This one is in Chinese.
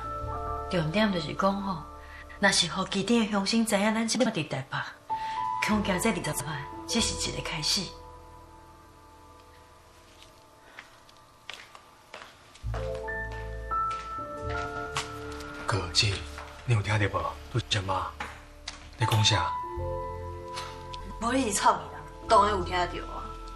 重点就是讲吼，若是基其的雄心，知影咱即么伫台北，恐惊这二十万只是一个开始。乔治，你有听到无？多一码，你讲啥？无你是臭去啦，当然有听到啊。